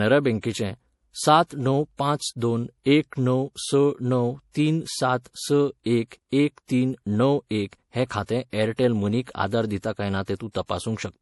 कॅनरा बँकेचें, सात णव पांच दोन एक णव स णव तीन सात स एक एक तीन णव एक हें खातें एअरटेल मनीक आदार दिता काय ना तें तूं तपासूंक शकता?